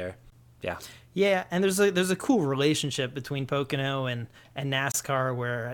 there yeah. Yeah, and there's a there's a cool relationship between Pocono and and NASCAR where at